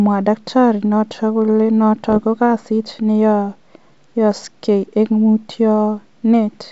daktari noton kole noton koo kasiit neyooksee en mutionet.